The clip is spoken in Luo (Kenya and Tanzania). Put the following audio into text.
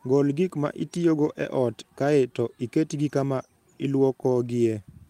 Gol gik ma itiyogo e ot kae to iketgi kama ilwokogie.